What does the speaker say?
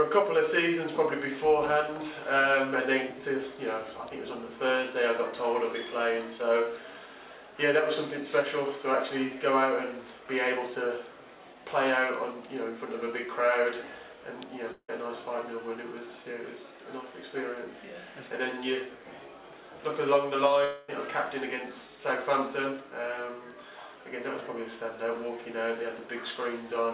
a couple of seasons, probably beforehand, um, and then to you know, I think it was on the Thursday I got told I'd be playing. So yeah, that was something special to actually go out and be able to play out on you know in front of a big crowd and you know a nice 5 0 win it was yeah, it was a nice experience yeah. and then you look along the lines think I captain against Southampton um, again that was probably a standout walking out they had the big screens on